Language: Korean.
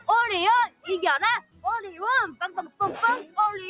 오리온 이겨라 오리온 빵빵뽕빵